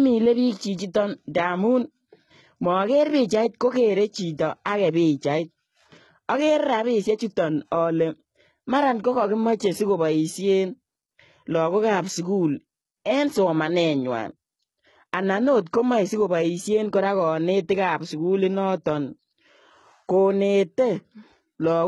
imilee biik chichitoon ndamuun magere pichait kogere chitoo agei pichait agere rapisheek chutoon ale maraan ko ko kakimachei sigoboisheen lagook ab sugul en somanenywaan anan or komae sigoboisheen kora kanetiik ab suguliit notoon konetee lagook